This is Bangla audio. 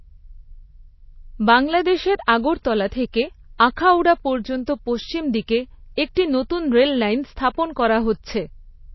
বাংলাদেশের আগরতলা থেকে আখাউড়া পর্যন্ত পশ্চিম দিকে একটি নতুন রেললাইন স্থাপন করা হচ্ছে।